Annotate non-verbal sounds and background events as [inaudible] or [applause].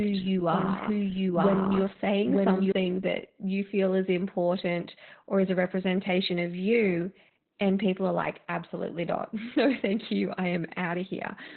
on who you are when you're saying something that you feel is important or is a representation of you and people are like, absolutely not. [laughs] No, thank you. I am out of here.